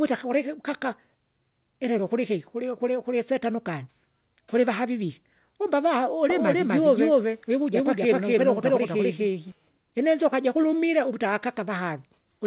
Muta kauliki ukaka, ilelo kuliki kuli- kulie- kiliesetano ukale, kili vahavivi, umba vaha ulimavi ujuve, wiwuja pakilo naukelewa ukuta akuli keki. Lino inzoka jakulumila ukuta akakavahale,